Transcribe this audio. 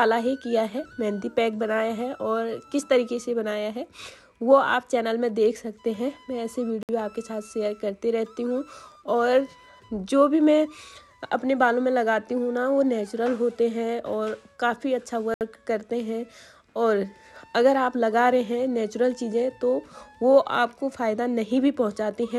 काला ही किया है मेहंदी पैक बनाया है और किस तरीके से बनाया है वो आप चैनल में देख सकते हैं मैं ऐसे वीडियो आपके साथ शेयर करती रहती हूँ और जो भी मैं अपने बालों में लगाती हूँ ना वो नेचुरल होते हैं और काफ़ी अच्छा वर्क करते हैं और अगर आप लगा रहे हैं नेचुरल चीज़ें तो वो आपको फ़ायदा नहीं भी पहुंचाती